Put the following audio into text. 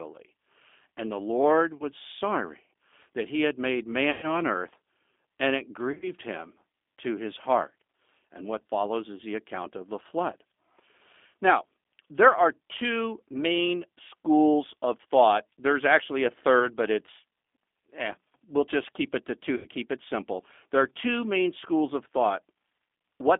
And the Lord was sorry that he had made man on earth, and it grieved him to his heart. And what follows is the account of the flood. Now, there are two main schools of thought. There's actually a third, but it's, eh, we'll just keep it to two keep it simple. There are two main schools of thought what